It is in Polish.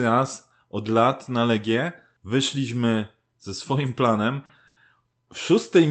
raz od lat na Legię, wyszliśmy ze swoim planem. W szóstej